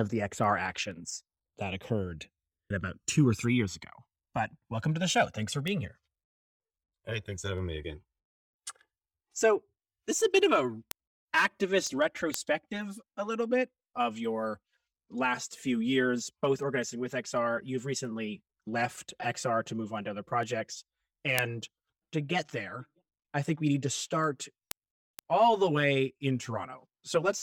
of the XR actions that occurred about two or three years ago. But welcome to the show. Thanks for being here. Hey, thanks for having me again. So this is a bit of a activist retrospective, a little bit of your last few years, both organizing with XR. You've recently left XR to move on to other projects. And to get there, I think we need to start all the way in Toronto. So let's